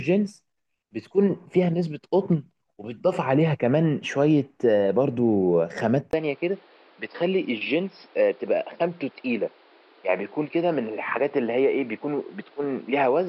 الجينز بتكون فيها نسبة قطن وبتضاف عليها كمان شوية آه برضو خامات تانية كده بتخلي الجينز آه بتبقى خامته تقيلة يعني بيكون كده من الحاجات اللي هي ايه بيكون بتكون ليها وزن